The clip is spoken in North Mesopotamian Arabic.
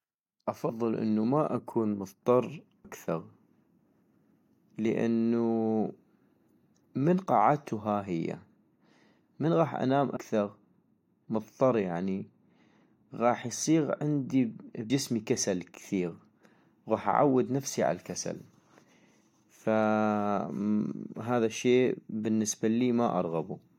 افضل انو ما اكون مضطر اكثر، لانو من قعدتو هاهيه ، من غاح انام أكثر مضطر يعني ، غاح يصيغ عندي بجسمي كسل كثيغ، وغاح اعود نفسي عالكسل ، فهذا الشي بالنسبة اللي ما ارغبو